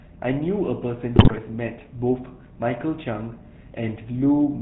I knew A Person Who has Met Both Michael Chiang and Lu